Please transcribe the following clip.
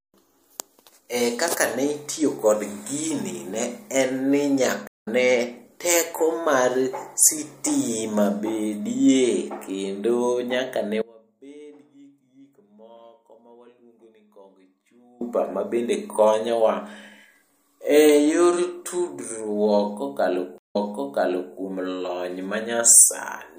Eh kaka nitiyo kod gini ne en ni nyaka ne teko mar sitima bedie, kendo ne nyaka chupa ma bende konyowa e yor tudruok kokalo kuom lony manyasani